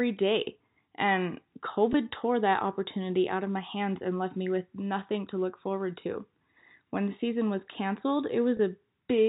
day, and COVID tore that opportunity out of my hands and left me with nothing to look forward to. When the season was canceled, it was a big